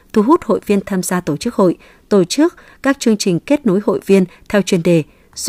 thu hút hội viên tham gia tổ chức hội, tổ chức các chương trình kết nối hội viên theo chuyên đề, duy